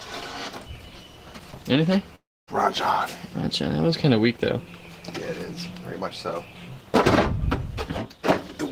Anything? Rajan. Rajan. That was kind of weak though. Yeah, it is. Very much so. The